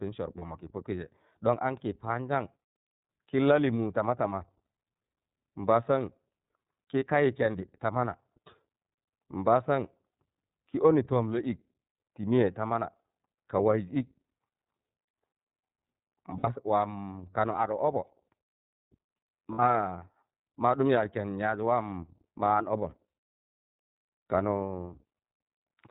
sọr kbọmọ kị pọkịjẹ don ankị paandan kị lalị muu tama tama nbastam kị kayị kẹndị ta mana nbasam kị ọnị tọọm lọ ịk tị mịyẹ, ta mana ka wẹịz ịk nbas waan kanu aduk ọbọ maa ma ɗum yaaz kẹnd waam ma an ọbọm kanu